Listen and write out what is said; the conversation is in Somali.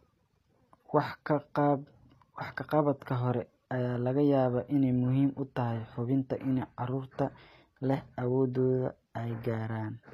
Wax ka qabadka hore ayaa laga yaabaa inay muhiim u tahay hubinta in carruurta leh awooddooda ay gaaraan.